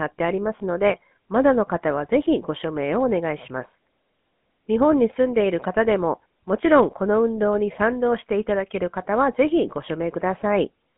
貼ってありますので、まだの方はぜひご署名をお願いします。日本に住んでいる方でも、もちろんこの運動に賛同していただける方はぜひご署名ください。